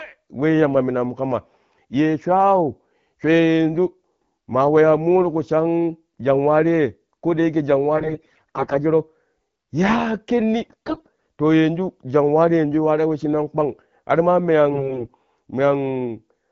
wee yamma minamu kama ye shweeu, shwee yenju me weyaa mo ti ku sha janwari ye ko da yake janwari ka kajiro yaa kenni kak to yanju janwari yanju yuwaro wesshinan kpang har ma me an me an